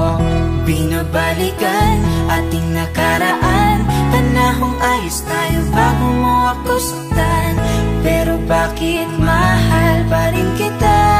Binabalikan ating nakaraan Panahong ayos tayo bago mo ako saktan Pero bakit mahal pa rin kita?